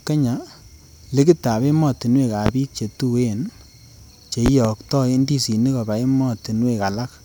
Kenya ligitab emotinwek ab bik chetuen che iyokto indisinik koba emotwek alak,